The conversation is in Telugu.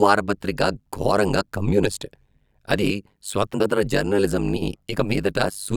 వార్తాపత్రిక ఘోరంగా కమ్యూనిస్ట్, అది స్వతంత్ర జర్నలిజంని ఇక మీదట